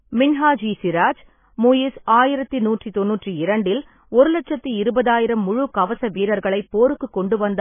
மின்ஹாஜ்-இ-சிராஜ், முயிஸ் ஆயிரத்து நூற்று தொண்ணூற்றிரண்டில் ஒரு லெட்சத்தி இருபதாயிரம் முழுக் கவச வீரர்களைப் போருக்குக் கொண்டுவந்தார்